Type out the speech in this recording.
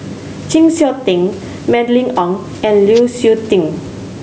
Chng Seok Tin Mylene Ong and Lu Suitin